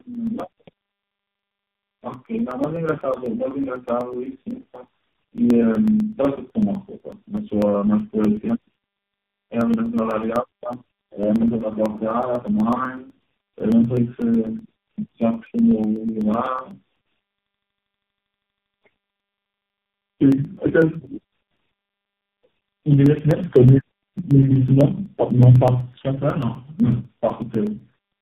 não, ok, não, mas é engraçado, mas é engraçado isso, sim, de facto. E hum, trata-se de um hostel, pronto, na sua mais pura essência, é ali na zona da Ariosta, é uma zona procurada também, eu não sei se já costumou ir lá. Sim, até Evidentemente, porque eu nem, nem disse o nome, pode- não sabe se já foi ou não. Hum, Passa o termo,